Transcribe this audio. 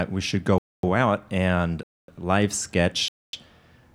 we should go out and live sketch